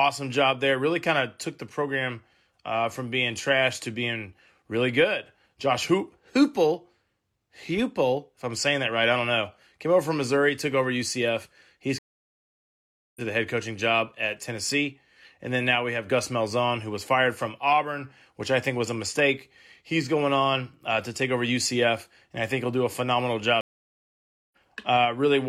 Awesome job there. Really kind of took the program uh, from being trash to being really good. Josh Heupel, Heupel, if I'm saying that right, I don't know. Came over from Missouri, took over UCF. He's the head coaching job at Tennessee. And then now we have Gus Malzahn, who was fired from Auburn, which I think was a mistake. He's going on uh, to take over UCF, and I think he'll do a phenomenal job uh, really